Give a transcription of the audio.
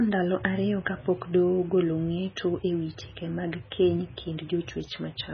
ndalo ariyo kapok doho ogolo ng`eto ewi chike mag keny kind jochwech machal.